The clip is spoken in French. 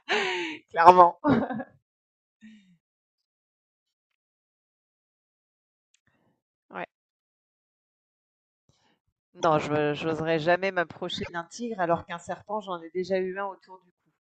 Clairement. Ouais. Non, je j'oserais jamais m'approcher d'un tigre alors qu'un serpent, j'en ai déjà eu un autour du